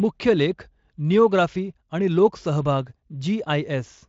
मुख्य लेखः निओग्राफी आणि लोकसहभाग जीआयएस